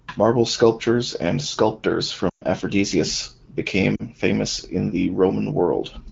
Marble sculptures and sculptors from Aphrodisias became famous in the Roman world.